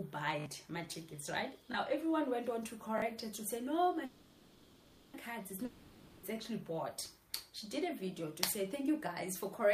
bought my tickets right now everyone went on to correct her to say no my cards it's actually bought she did a video to say thank you guys for correcting me now